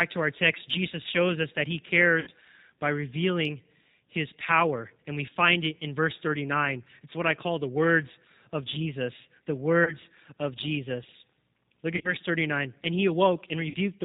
back to our text, Jesus shows us that He cares by revealing his power. And we find it in verse 39. It's what I call the words of Jesus. The words of Jesus. Look at verse 39. And he awoke and rebuked